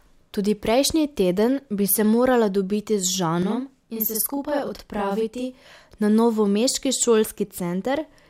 Tudi prejšnji teden bi se morala dobiti z Žanom in se skupaj odpraviti na novomeški šolski center